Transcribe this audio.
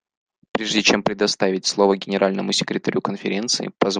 Прежде чем предоставить слово Генеральному секретарю Конференции,